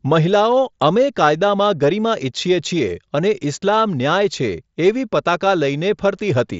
મહિલાઓ 'અમે કાયદામાં ગરિમા ઈચ્છીએ છીએ' અને 'ઈસ્લામ ન્યાય છે' એવી પતાકા લઈને ફરતી હતી.